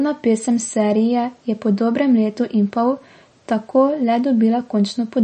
pesem serije je po dobrem letu in pol tako le dobila končno